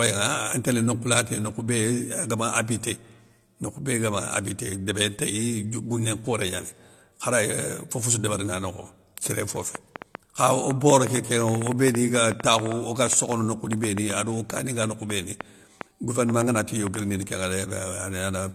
sokhoyéŋa antelé nokhou laté nokhou bé gama habitc, nokhou bé gama habité débé ntéy, gouné nkhoré gnani kha ray fofossou, débérini na nokho, séré fofé. Kha o bor ké kénŋa obéni ga takhou oga sokhono nokhou ni béni ado kani nga nokhou béni, gouvérma ngana ti yo guirindini kénŋa dé, ébé ana